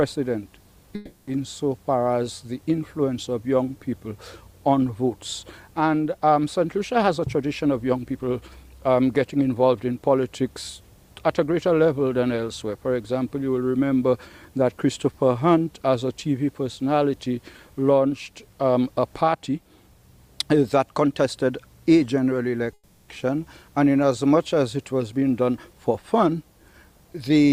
precedent insofar as the influence of young people on votes. And um, St. Lucia has a tradition of young people um, getting involved in politics at a greater level than elsewhere. For example, you will remember that Christopher Hunt, as a TV personality, launched um, a party that contested a general election, and in as much as it was being done for fun, the